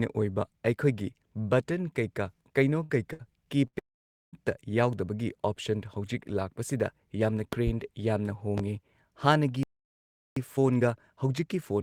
ꯑꯣꯏꯕ ꯑꯩꯈꯣꯏꯒꯤ ꯕꯇꯟ ꯀꯩ ꯀꯥ ꯀꯩꯅꯣ ꯀꯩ ꯀꯥ ꯀꯤꯄꯦꯗ ꯑꯃꯇ ꯌꯥꯎꯗꯕꯒꯤ ꯑꯣꯞꯁꯟ ꯍꯧꯖꯤꯛ ꯂꯥꯛꯄꯁꯤꯗ ꯌꯥꯝꯅ ꯀ꯭ꯔꯦꯟ ꯌꯥꯝꯅ ꯍꯣꯡꯉꯦ ꯍꯥꯟꯅꯒꯤ ꯐꯣꯟꯒ ꯍꯧꯖꯤꯛꯀꯤ